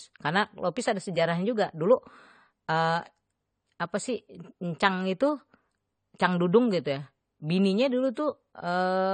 karena lopis ada sejarahnya juga dulu apa sih encang itu, cang dudung gitu ya bininya dulu tuh